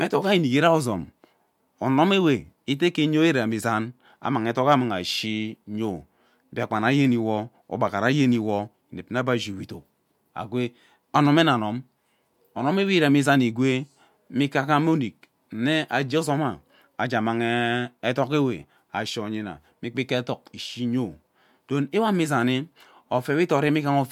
edokgha inik rai ozom onum ewe ite gee uyio iremi izan amanghi edok aah annang ashi nyio Biakpan ayeni wo ugbaghara ayeni wo inep nna ebe ashi wo idok egwee ano mme nna anum. Onum ewe iremi izang egwe mme ike agham onik mme eje ozoma egee ammang edok gha mme gba ike ishi onyina mme gha mme gba ike ishi onyina mme gba ike edok ishi yio. don ewame isani ofo we idorime igha ofo